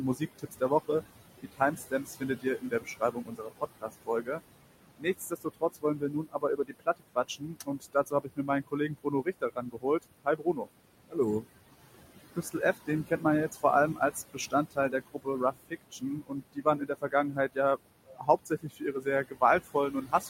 Musiktipps der Woche. Die Timestamps findet ihr in der Beschreibung unserer Podcast-Folge. Nichtsdestotrotz wollen wir nun aber über die Platte quatschen und dazu habe ich mir meinen Kollegen Bruno Richter rangeholt. Hi Bruno. Hallo. Crystal F, den kennt man ja jetzt vor allem als Bestandteil der Gruppe Rough Fiction und die waren in der Vergangenheit ja hauptsächlich für ihre sehr gewaltvollen und hassvollen